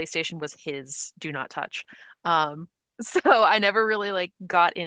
PlayStation was his, do not touch. Um, so I never really like got